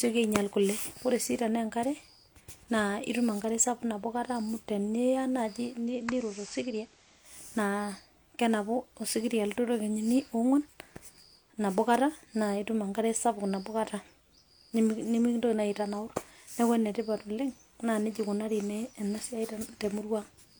mesioki ainyal kule. Ore sii tenaa enkare naa itum enkare sapuk nabo kata amu teniya naaji nirot esikiria naa kenapu osikiria kulo terekenyini oong'uan nabo kata naa itum enkare sapuk nabo kata, nemikintoki naa itanaur. Neeku ene tipat oleng' naa neija eikunari ena siai te murua aang'.